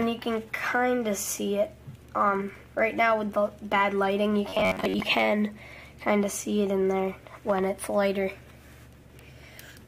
and you can kind of see it. Um, right now with the bad lighting, you can't, but you can kind of see it in there when it's lighter.